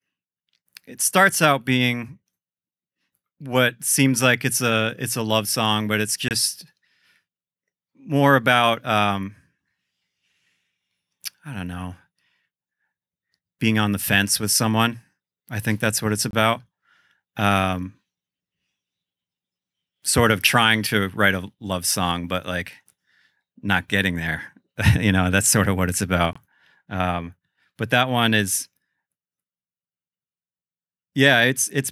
it starts out being what seems like it's a it's a love song, but it's just more about um, I don't know being on the fence with someone. I think that's what it's about. Um, sort of trying to write a love song, but like not getting there. you know, that's sort of what it's about. Um, but that one is, yeah, it's it's